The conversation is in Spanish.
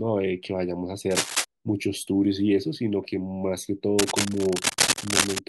no, eh, que vayamos a hacer muchos tours y eso, sino que más que todo como un momento